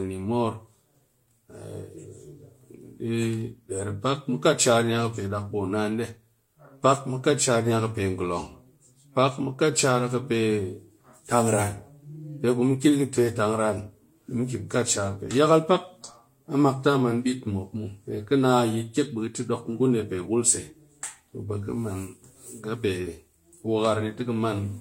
pak mu kat shar a ki pe tang ran pak a mak maan bit mɨ mop muw.